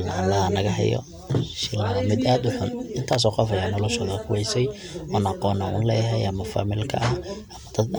Allah hanagahayo, shil wa mid aad uxun intas oo qof aya naftoda kuweysey oon aqon uleyahay ama familka ah ama dad